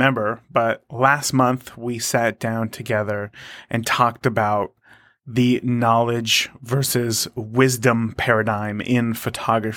remember, but last month we sat down together and talked about the knowledge versus wisdom paradigm in photography.